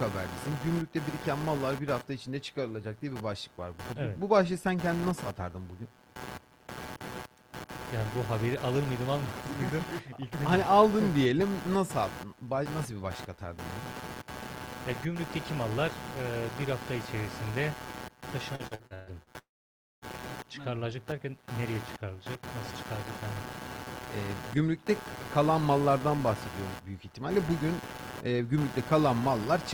habercisin. Gümrükte biriken mallar bir hafta içinde çıkarılacak diye bir başlık var burada. Evet. Bu, bu başlığı sen kendini nasıl atardın bugün? Yani bu haberi alır mıydım almaz mıydım? İlk önce... Hani aldın diyelim nasıl aldın? Nasıl bir başlık atardın buna? Ya gümrükteki mallar e, bir hafta içerisinde taşınacak derdim. Çıkarılacak derken nereye çıkarılacak? Nasıl çıkarılacak? Hani e, gümrükte kalan mallardan bahsediyor büyük ihtimalle. Bugün e, gümrükte kalan mallar